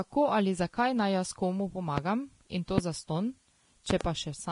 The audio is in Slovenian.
Kako ali zakaj naj jaz komu pomagam, in to zastonj, če pa še